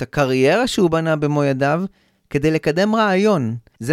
הקריירה שהוא בנה במו ידיו, כדי לקדם רעיון. זה